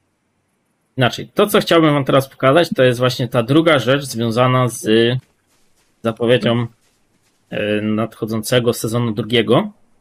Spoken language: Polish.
Inaczej, to co chciałbym Wam teraz pokazać, to jest właśnie ta druga rzecz związana z zapowiedzią y, nadchodzącego sezonu drugiego.